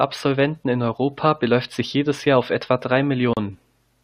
Hochschulabsolventen in Europa beläuft sich jedes Jahr auf etwa drei Millionen.